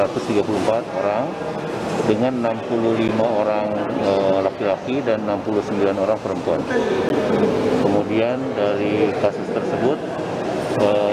orang dengan 65 orang eh, laki-laki e, dan 69 orang perempuan. Kemudian dari kasus tersebut e,